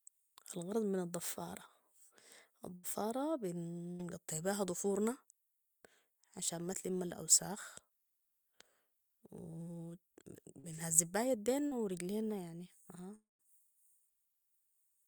الغرض من الضفارة ، الضفاره بنقطع بيها ضفورنا عشان ما تلم الأوساخ و بنهزب بيها يدينا ورجلينا يعني